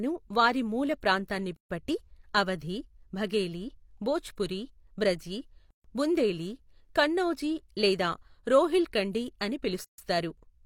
వారి మూల ప్రాంతాన్ని బట్టి అవధి, బఘేలి, భోజ్పురి, బ్రజి, బుందేలి, కన్నౌజి లేదా రోహిల్ఖండి అని పిలుస్తారు.